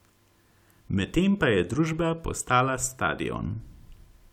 Medtem pa je družba postala stadion!